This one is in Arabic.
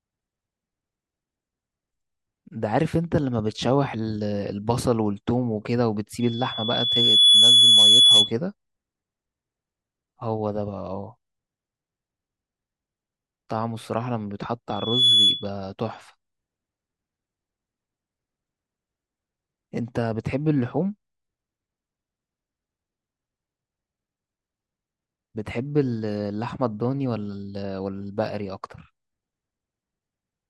ده عارف انت لما بتشوح ال- البصل والثوم وكده وبتسيب اللحمه بقى ت- تنزل ميتها وكده هو ده بقى اه طعمه الصراحه لما بيتحط على الرز بيبقى تحفه انت بتحب اللحوم بتحب ال- اللحمة الضاني ولا ال- ولا البقري أكتر؟